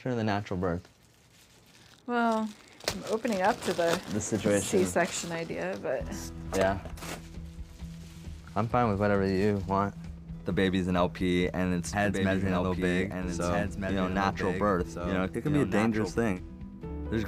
or the natural birth? Well, I'm opening up to the, the situation. C-section idea, but... Yeah. I'm fine with whatever you want. The baby's an LP and its head's measuring a little big, so, you know, natural birth, you know, it can be a dangerous thing. There's a